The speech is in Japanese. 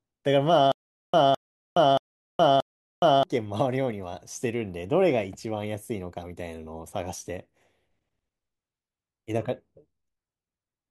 だからま3軒回るようにはしてるんで、どれが一番安いのかみたいなのを探して。え、だから、